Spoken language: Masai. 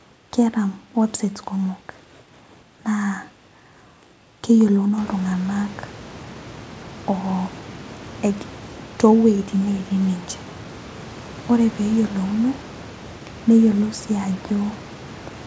naa keyiolouno inltung'anak pookin ore peeyiolounu neyiolou sii ajo